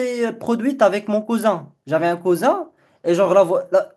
s'est euh, produite avec mon cousin. J'avais un cousin, et genre, la, vo- la-